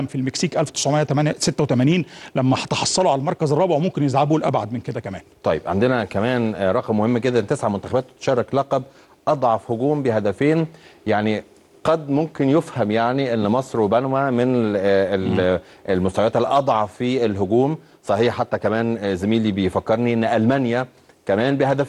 في المكسيك 1986 لما تحصلوا على المركز الرابع وممكن يزعبوا الابعد من كده كده كمان طيب عندنا كمان آه، رقم مهم جدا تسع منتخبات تشارك لقب اضعف هجوم بهدفين يعني قد ممكن يفهم يعني ان مصر وبنما من آه، آه، المستويات الاضعف في الهجوم صحيح حتى كمان زميلي بيفكرني ان المانيا كمان بهدفين